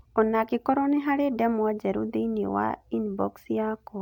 o na angĩkorũo nĩ harĩ ndemwa njerũ thĩinĩ wa inbox yakwa